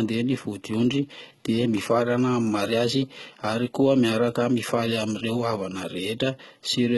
mandeha ny vody ondry dia mifarana amin'ny mariazy, ary ko miaraka mifaly amin'ireo havana rehetra sy ireo